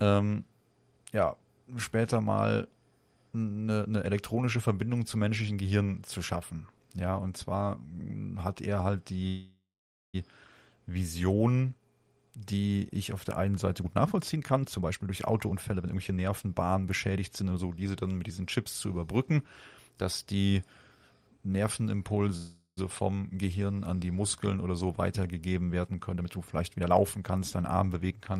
ähm, ja, später mal eine, eine elektronische Verbindung zum menschlichen Gehirn zu schaffen. Ja, und zwar hat er halt die Vision, die ich auf der einen Seite gut nachvollziehen kann, zum Beispiel durch Autounfälle, wenn irgendwelche Nervenbahnen beschädigt sind oder so, diese dann mit diesen Chips zu überbrücken, dass die Nervenimpulse vom Gehirn an die Muskeln oder so weitergegeben werden können, damit du vielleicht wieder laufen kannst, deinen Arm bewegen kannst